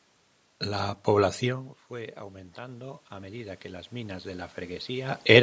La población fue aumentando a medida que las minas de la freguesia